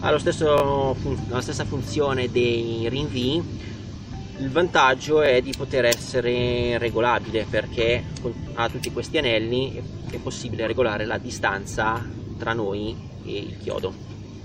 ha, lo stesso, la stessa funzione dei rinvii, il vantaggio è di poter essere regolabile perché ha tutti questi anelli è possibile regolare la distanza tra noi e il chiodo